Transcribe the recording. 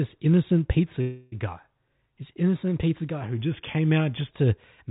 this innocent pizza guy, this innocent pizza guy who just came out just to